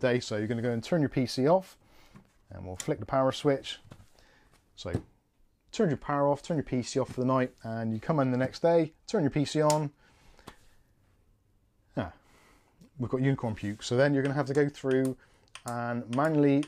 day. So you're gonna go and turn your PC off and we'll flick the power switch. So turn your power off, turn your PC off for the night and you come in the next day, turn your PC on, we've got unicorn puke. So then you're going to have to go through and manually